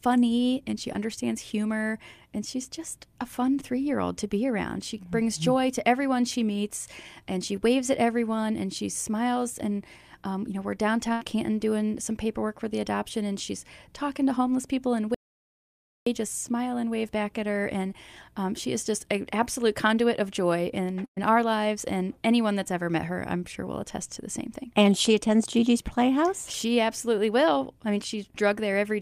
funny and she understands humor and she's just a fun three year old to be around. She brings mm-hmm. joy to everyone she meets and she waves at everyone and she smiles and um, you know, we're downtown Canton doing some paperwork for the adoption, and she's talking to homeless people and they just smile and wave back at her. And um, she is just an absolute conduit of joy in, in our lives, and anyone that's ever met her, I'm sure, will attest to the same thing. And she attends Gigi's Playhouse? She absolutely will. I mean, she's drug there every